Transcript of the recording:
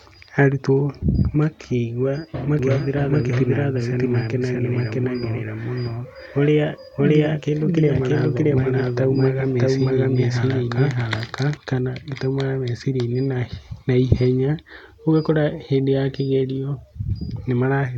Arutwo makĩhũthĩra thauti na mbica nĩ makenagĩrĩra mũno, ũrĩa nginya kĩndũ kĩrĩa marathoma gĩtaumaga meciria-inĩ haraka, kana gĩtaumaga meciria-inĩ na ihenya. Ũguo ũgakora hĩndĩ ya kĩgerio nĩ marahĩtũka